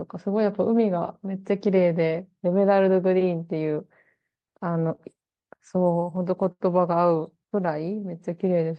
とか、すごいやっぱ海がめっちゃ綺麗で、エメラルドグリーンっていう、あの、そう、ほんと言葉が合うくらいめっちゃ綺麗で